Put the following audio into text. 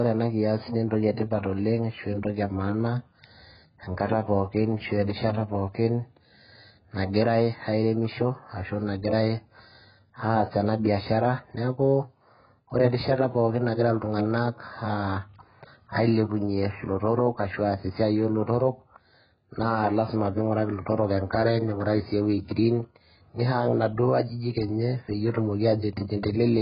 wore enakias naa entoki etipat oleng ashu entoki emaana enkata pookin ashu erishata pookin nagirai airemisho ashu nagirai aas enabiashara. Niaku wore erishata pookin nagira iltunganak ailepunye lootorok ashua aas esiai oolotorok naa lasima piinguraki lootorok enkare ninguraki sii eweji green nii hung sii kuna ajijik enye peyie etumoki atijing teleleki